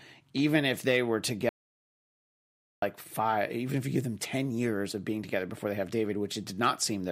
even if they were together, like five, even if you give them 10 years of being together before they have David, which it did not seem that